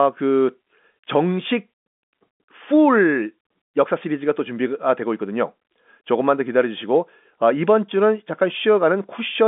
그 정식 풀 역사 시리즈가 또 준비가 되고 있거든요. 조금만 더 기다려주시고 아, 이번 주는 잠깐 쉬어가는 쿠션